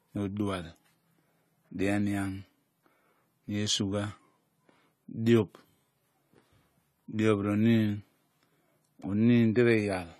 odual dianion esugha dioph dioph r'oniin oniin di r'iyal